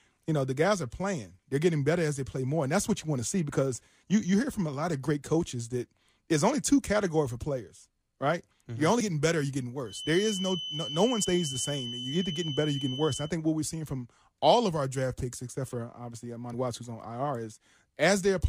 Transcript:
you know, the guys are playing. They're getting better as they play more, and that's what you want to see because you you hear from a lot of great coaches that there's only two categories for players, right? Mm-hmm. You're only getting better, you're getting worse. There is no, no no one stays the same. You're either getting better, you're getting worse. And I think what we're seeing from all of our draft picks, except for obviously Monty Watts, who's on IR, is as they're